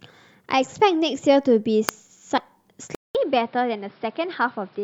I expect next year to be slightly better than the second half of